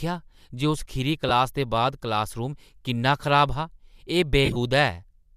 जे उस खीरी क्लासा दे बाद क्लासरूम किन्ना खराब हा? एह् बेहूदा ऐ।